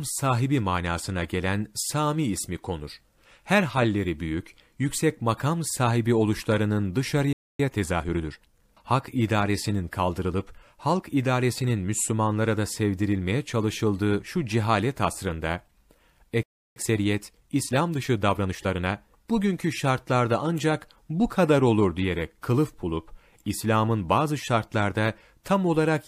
sahibi manasına gelen Sami ismi konur. Her halleri büyük, yüksek makam sahibi oluşlarının dışarıya tezahürüdür. Hak idaresinin kaldırılıp, halk idaresinin Müslümanlara da sevdirilmeye çalışıldığı şu cehalet asrında, ekseriyet, İslam dışı davranışlarına bugünkü şartlarda ancak bu kadar olur diyerek kılıf bulup, İslam'ın bazı şartlarda tam olarak